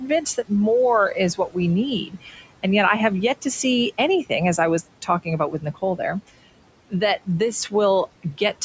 convinced that more is what we need. And yet I have yet to see anything, as I was talking about with Nicole there, that this will get